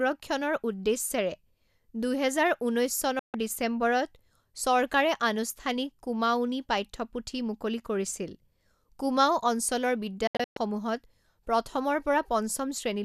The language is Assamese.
সগ্ৰক্ষণৰ উদ্দেশ্যেৰে দুহেজাৰ ঊনৈছ চনৰ ডিচেম্বৰত চৰকাৰে আনুষ্ঠানিক কুমাঊঁনী পাঠ্যপুথি মুকলি কৰিছিল কুমাঊঁ অঞ্চলৰ বিদ্যালয়সমূহত প্ৰথমৰ পৰা পঞ্চম